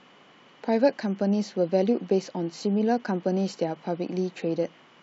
private companies were valued based on similar companies that are publicly traded